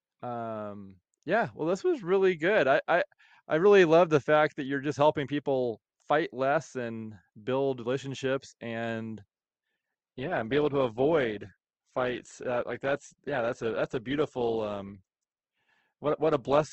um, yeah. Well, this was really good. I I I really love the fact that you're just helping people fight less and build relationships and yeah, and be able to avoid fights. Uh, like that's yeah, that's a that's a beautiful um, what what a blessing